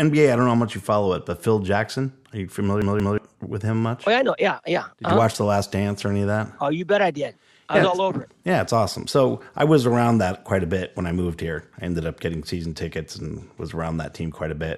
NBA, I don't know how much you follow it, but Phil Jackson, are you familiar with him much? Oh, yeah, I know. Yeah, yeah. Did uh-huh. you watch The Last Dance or any of that? Oh, you bet I did. I yeah, was all over it. Yeah, it's awesome. So I was around that quite a bit when I moved here. I ended up getting season tickets and was around that team quite a bit.